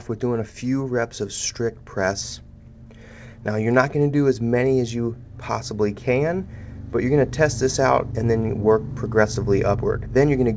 with doing a few reps of strict press. Now you're not gonna do as many as you possibly can, but you're gonna test this out and then work progressively upward. Then you're gonna